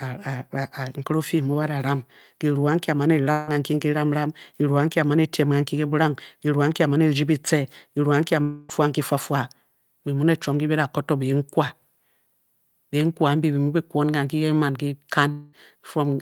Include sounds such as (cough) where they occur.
(unintelligible) nkere o-fyi mu ba da ram kiru anki a-man e-ram ganki ki ram-ram, kiru anki a-man e-tiem ganki ke buram, kiru anki a-man e-rdi bitce kiru anki a-man e-fua nki fua fua Be di mu ne chuom nkyi ba da ko to benkwa. benkwa a mbi bi mu bikwon kamki, e-ki man ki kan from